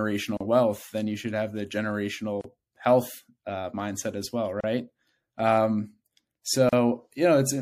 generational wealth, then you should have the generational health uh, mindset as well, right? Um, so you know, it's